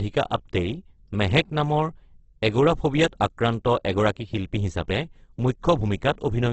ৰাধিকা আপ্তেই মেহেক নামৰ এগ'ৰাফোবিয়াত আক্ৰান্ত এগৰাকী শিল্পী হিচাপে মুখ্য ভূমিকাত অভিনয়